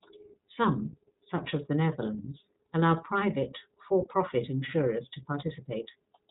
Some, such as the Netherlands, allow private for-profit insurers to participate.